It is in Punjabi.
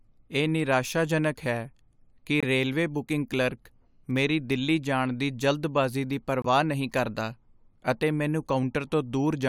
ਇਹ ਨਿਰਾਸ਼ਾਜਨਕ ਹੈ ਕਿ ਰੇਲਵੇ ਬੁਕਿੰਗ ਕਲਰਕ ਮੇਰੀ ਦਿੱਲੀ ਜਾਣ ਦੀ ਜਲਦਬਾਜ਼ੀ ਦੀ ਪਰਵਾਹ ਨਹੀਂ ਕਰਦਾ ਅਤੇ ਮੈਨੂੰ ਕਾਊਂਟਰ ਤੋਂ ਦੂਰ